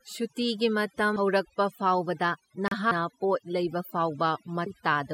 ꯁꯨꯇꯤꯒꯤ ꯃꯇꯝ ꯍꯧꯔꯛꯄ ꯐꯥꯎꯕꯗ, ꯅꯍꯥꯛꯅ ꯄꯣꯠ ꯂꯩꯕ ꯐꯥꯎꯕ ꯃꯊꯧ ꯇꯥꯗꯕ